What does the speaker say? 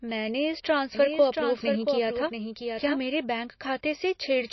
मैंने इस ट्रांसफर को अप्रूव नहीं किया था। क्या मेरे बैंक खाते से छेड़छाड़